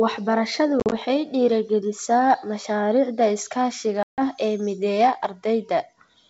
Waxbarashadu waxay dhiirigelisaa mashaariicda iskaashiga ah ee mideeya ardayda.